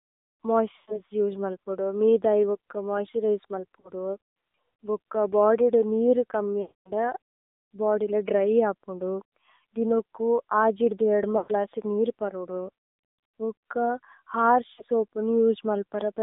മോഇസ്തുരിജേ। ഉസേ മല്പുദു മീദൈ ബുക്ക മോഇസ്തുരിജേ മല്പുദു। ബുക്ക ബോദിദു നീരു കമ്മി ബോദിലേ ദ്ര്യ। പുദു ദിനുക്കു ആജിദ് ദേയേദ്മ ഗ്ലസേ നീരു പരുദു। ബുക്ക ഹര്ശേസ് ഓപേനു ഉസേ മല്പുദു